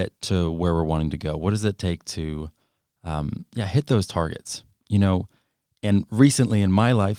to where we're wanting to go? What does it take to, um, yeah, hit those targets? You know, and recently in my life,